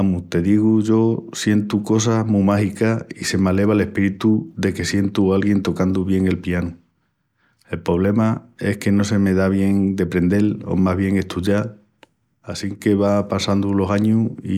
Amus, te digu, yo sientu cosas mu mágicas i se m'aleva l'espíritu deque sientu a alguién tocandu bien el pianu. El pobrema es que no se me da bien deprendel o más bien estudial assinque van passandu los añus i